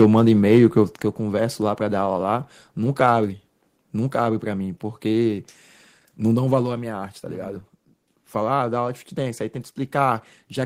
eu mando e-mail, que eu, que eu converso lá para dar aula lá. Nunca abre. Nunca abre para mim, porque não dão valor à minha arte, tá ligado? Falar, ah, dá aula de fitness aí tenta explicar. Já